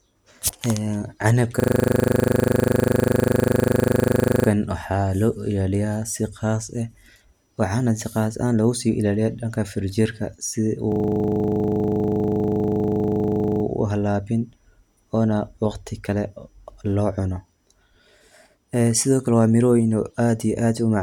Ee canabkan waxaa loo ilaaliya si qaas eh. Waxana si qas logusii ilaaliya dhanka firinjerka si u uhalaabin oona waqti kale lo cuna. Sida kale waa miroyin aad iyo aad u